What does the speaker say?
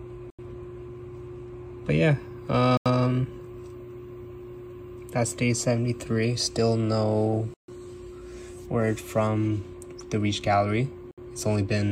But yeah. Um, that's day 73. Still no word from the Reach Gallery. It's only been